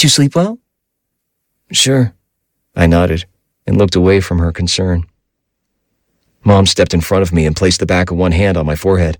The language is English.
you sleep well? Sure. I nodded and looked away from her concern. Mom stepped in front of me and placed the back of one hand on my forehead.